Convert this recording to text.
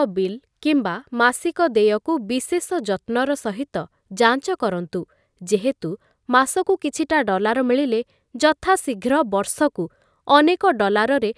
bill କିମ୍ବା ମାସିକ ଦେୟକୁ ବିଶେଷ ଯତ୍ନର ସହିତ ଯାଞ୍ଚ କରନ୍ତୁ, ଯେହେତୁ ମାସକୁ କିଛିଟା ଡଲାର ମିଳିଲେ, ଯଥାଶୀଘ୍ର ବର୍ଷକୁ ଅନେକ ଡଲାରରେ